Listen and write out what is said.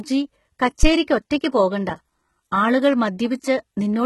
സുചി. കച്ചേരിക്ക് ഒറ്റയ്ക്ക് പോകണ്ട. ആളുകൾ മദ്യപിച്ച് നിന്നോട്